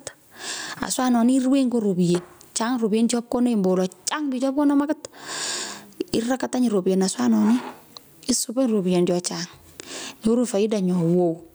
aswanoni iruwenyi ngo ropryen, chuny ropyenu chopkonoi, ombowolo chang pich cho pkonoi makit, irakatanyi ropyen aswanoni, isuponyi, ropiyen cho chang, nyorunyi faida nyo bwow.